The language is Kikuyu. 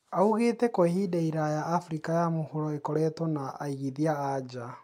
Aũgite, kwa ihinda iraya Afrika ya mũhuro nĩkoretwe na aigithia a nja